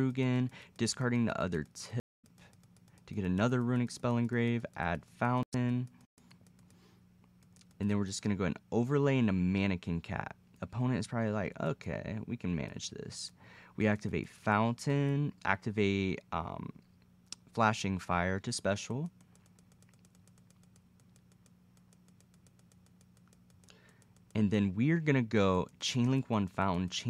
Rugen, discarding the other tip to get another Runic Spell Engrave, add Fountain. And then we're just going to go ahead and overlay into Mannequin Cat. Opponent is probably like, okay, we can manage this. We activate Fountain, activate um, Flashing Fire to special. And then we're gonna go Chain Link 1 Fountain, Chain